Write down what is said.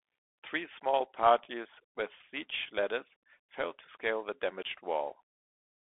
Three small parties with siege ladders failed to scale the damaged wall.